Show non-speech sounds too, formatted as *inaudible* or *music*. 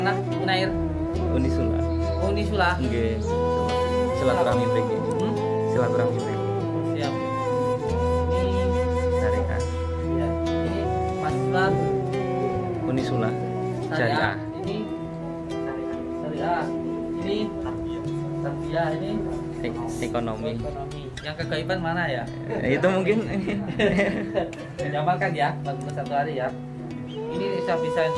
Oke. Silaturahmi PG. Hmm? Silaturahmi PG. Siap. Ini syariah. Ya. Ini masalah Unisula. Syariah. Ini syariah. Ini tarbiyah ini Ek ekonomi. ekonomi. Yang kegaiban mana ya? Eh, itu mungkin *laughs* Menyamalkan ya, buat satu hari ya. Ini bisa bisa insya